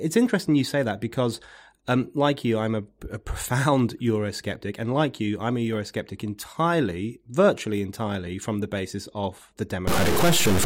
it's interesting you say that because um, like you, I'm a, a, profound Eurosceptic, and like you, I'm a Eurosceptic entirely, virtually entirely, from the basis of the democratic question,